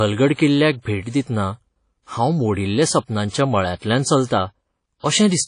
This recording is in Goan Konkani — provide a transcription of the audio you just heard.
कुंभलगढ किल्ल्याक भेट दितना हांव मोडील्ल्या सपनांच्या मळांतल्यान चलतां अशें दिसता